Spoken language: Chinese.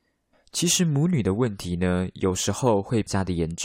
其实母女的问题呢，有时候会加的严